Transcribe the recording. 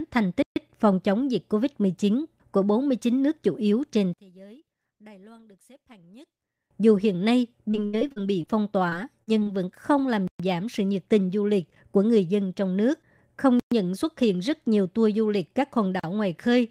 thành tích phòng chống dịch COVID-19 của 49 nước chủ yếu trên thế giới, Đài Loan được xếp hàng nhất. Dù hiện nay biên giới vẫn bị phong tỏa, nhưng vẫn không làm giảm sự nhiệt tình du lịch của người dân trong nước. Không những xuất hiện rất nhiều tour du lịch các hòn đảo ngoài khơi